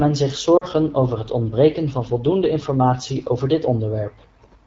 men zich zorgen over het ontbreken van voldoende informatie over dit onderwerp.